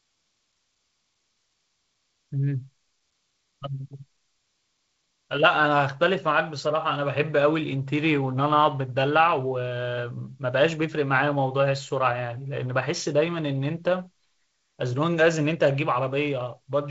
مم. لا انا هختلف معاك بصراحه انا بحب قوي الانتيري وان انا اقعد متدلع وما بقاش بيفرق معايا موضوع السرعه يعني لان بحس دايما ان انت از لونج از ان انت هتجيب عربيه بادجت